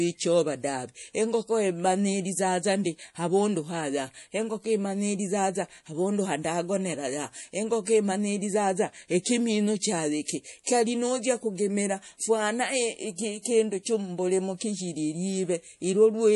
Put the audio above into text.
ichoradare engoko imanyerizaza ndindi havundu haya engoko imanyirizazandi havundu havundu hayaha, engoko imenyirazaza havundu handagonerayaha engoko imanyerizaza ikiminyu chayiki karinuzia kugimira fwana ikindu chumbarimu kishiri irive irwe